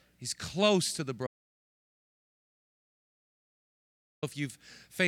He's close to the if you've faced